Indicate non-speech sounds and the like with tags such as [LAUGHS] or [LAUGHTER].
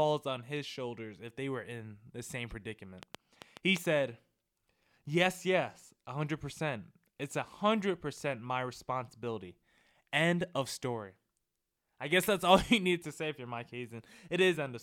falls on his shoulders if they were in the same predicament. He said, Yes, yes, 100%. It's 100% my responsibility. End of story. I guess that's [LAUGHS] all you need to say if you're Mike Hazen. It is end of